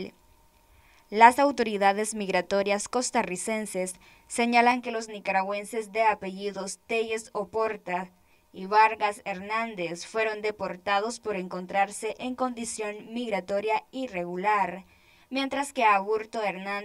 Las autoridades migratorias costarricenses señalan que los nicaragüenses de apellidos Telles Oporta y Vargas Hernández fueron deportados por encontrarse en condición migratoria irregular, mientras que Aburto Hernández